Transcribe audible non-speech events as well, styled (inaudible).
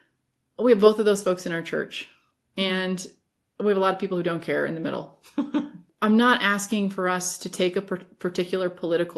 We have both of those folks in our church, and we have a lot of people who don't care in the middle. (laughs) I'm not asking for us to take a particular political